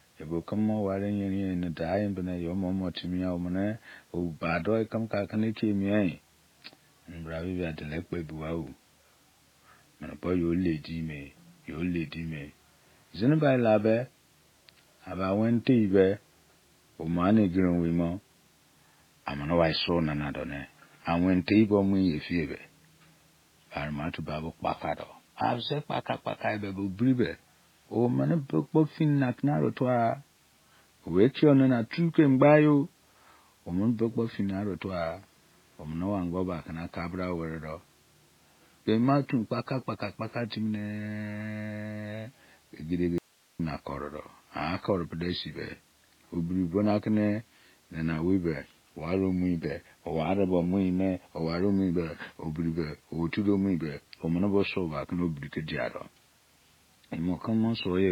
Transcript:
Ebo kememo weri eyerin obadoyi keme kakere eriye yi ani ba bi yebia kpebugha o menekpo yoledime zenebai labe abameni tei be obna aneqire owei mo su nana do mene tei bomu yi edie ani makeme bo kpaka do kpa yibe bo o bi be omene sebe kpo dini nake aro tuagha mekiyor nana tukemogbaiyo omenebebe kpo dini orutuaqha omene owango bakene akobra oweriri do be ma otumene kpa ka kpa ka timine eqi debemi otumene akorido akori sienbe obri boma kene nama omei wami omuyine owaromuyina obri be omo tuduo moyibe omebo suba ke obri kedi yado emokeme mo suyebia